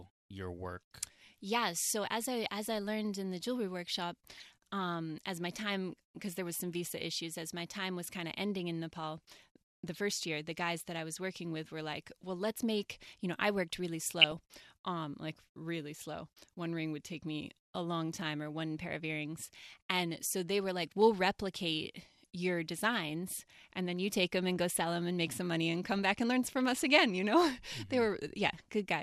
your work yeah. So as I as I learned in the jewelry workshop, um, as my time because there was some visa issues, as my time was kind of ending in Nepal, the first year, the guys that I was working with were like, "Well, let's make." You know, I worked really slow, um, like really slow. One ring would take me a long time, or one pair of earrings, and so they were like, "We'll replicate." your designs and then you take them and go sell them and make some money and come back and learn from us again you know mm-hmm. they were yeah good